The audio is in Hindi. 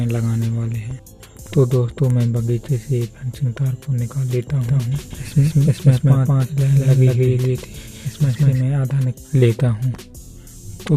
लगाने वाले हैं तो दोस्तों मैं बगीचे से फेंसिंग तार को निकाल लेता हूँ इसमें इसमें पाँच लाइन लगे हुए थे इसमें से मैं आधा लेता हूँ तो